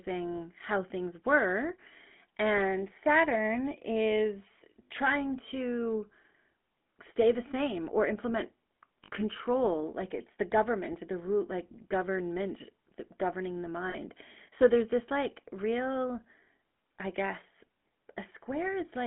how things were and saturn is trying to stay the same or implement control like it's the government the rule like government the, governing the mind. So there's this like real, I guess, a square is